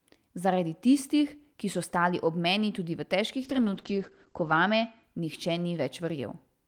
Tudi zaradi tistih, ki so stali ob meni tudi v težkih trenutkih, ko vame nihče ni več verjel.